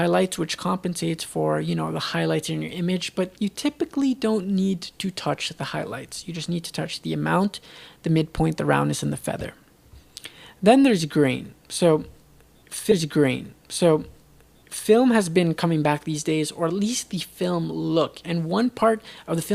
highlights, which compensates for, you know, the highlights in your image, but you typically don't need to touch the highlights. You just need to touch the amount, the midpoint, the roundness, and the feather. Then there's grain. So film has been coming back these days, or at least the film look. And one part of the film